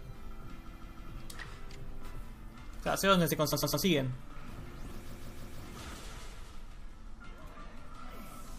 O sea, sé dónde se consiguen.